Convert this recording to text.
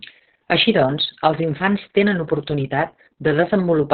Així doncs, els infants tenen oportunitat de desenvolupar